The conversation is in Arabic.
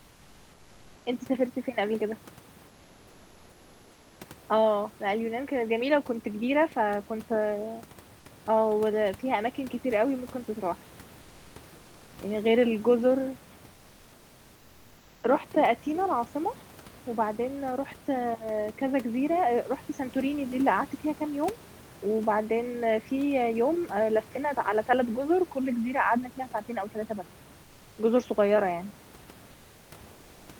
انت سافرتي فين قبل كده اه لا اليونان كانت جميلة وكنت كبيرة فكنت اه ولا- فيها اماكن كتير قوي ممكن تتراح يعني غير الجزر رحت اثينا العاصمة وبعدين رحت آه، كذا جزيرة آه، رحت سانتوريني دي اللي قعدت فيها كام يوم وبعدين آه، في يوم آه، لفينا على ثلاث جزر كل جزيرة قعدنا فيها ساعتين أو ثلاثة بس جزر صغيرة يعني